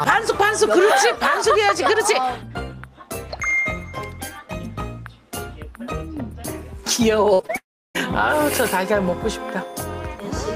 반숙 반숙 그렇지 반숙해야지 그렇지. 귀여워. 아우, 저 달걀 먹고 싶다.